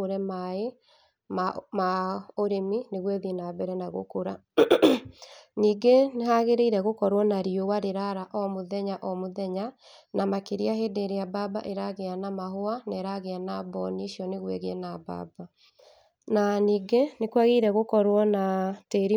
ũhũre maĩ ma ũrĩmi nĩgũo ĩthĩe na mbere na gũkũra. Ningĩ nĩ hagĩrĩirwo gũkorwo na riũa rĩra ara o mũthenya o mũthenya na makĩria rĩrĩa mbamba ĩragĩa na mahũa na ĩragĩa na mboni icio nĩgũo ĩgĩe na mbamba na ningĩ nĩkwagĩrĩirwo gũkorwo na tĩri